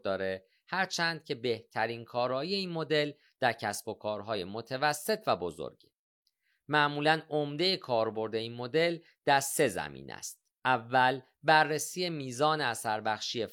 داره هرچند که بهترین کارایی این مدل در کسب و کارهای متوسط و بزرگه. معمولا عمده کاربرد این مدل در سه زمین است. اول بررسی میزان اثربخشی